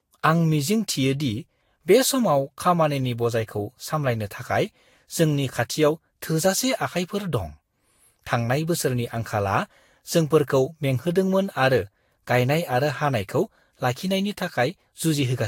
"आं मिजिं थियो दि बे समाव खामानिनि बजायखौ सामलायनो थाखाय जोंनि खाथियाव थोजासे आखाइफोर दं। थांनाय बोसोरनि आंखालआ जोंफोरखौ मेंहोदोंमोन आरो गायनाय आरो हानायखौ लाखिनायनि थाखाय जुजिहोगासिनो